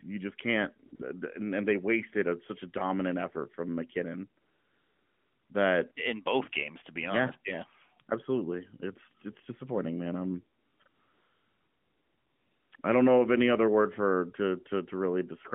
you just can't. And, and they wasted a, such a dominant effort from MacKinnon that in both games, to be honest. Yeah, yeah. absolutely. It's it's disappointing, man. I'm. I don't know of any other word for to to to really describe